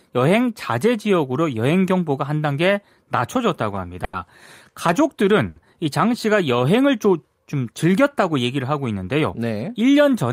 여행 자제 지역으로 여행 경보가 한 단계 낮춰졌다고 합니다. 가족들은 이 장 씨가 여행을 좀 즐겼다고 얘기를 하고 있는데요. 네. 1년 전에